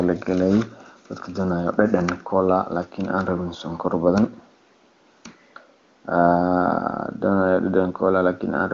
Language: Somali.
doonaya dhadhan cola laakiin aan rabin